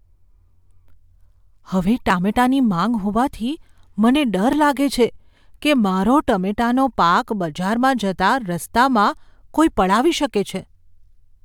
હવે ટામેટાંની માંગ હોવાથી, મને ડર લાગે છે કે મારો ટમેટાંનો પાક બજારમાં જતા રસ્તામાં કોઈ પડાવી શકે છે.